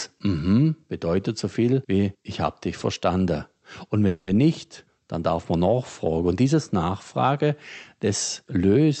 Mhm bedeutet so viel wie, ich habe dich verstanden. Und wenn nicht, dann darf man nachfragen. Und dieses Nachfrage, das löst